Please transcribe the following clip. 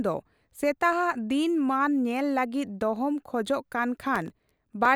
ᱫᱚ ᱥᱮᱛᱟᱼᱟᱜ ᱫᱤᱱ ᱢᱟᱱ ᱧᱮᱞ ᱞᱟᱹᱜᱤᱫ ᱫᱚᱦᱚᱢ ᱠᱷᱚᱡ ᱠᱟᱱ ᱠᱷᱟᱱ